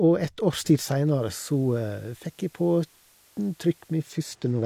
Og ett års tid seinere så fikk jeg på dn trykk mi første